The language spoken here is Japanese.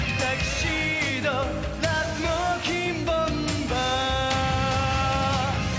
タキシードラスキンボンバー